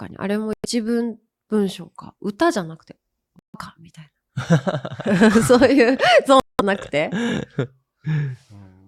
かに。あれも一文文章か歌じゃなくて歌みたいな そういうゾゃなくて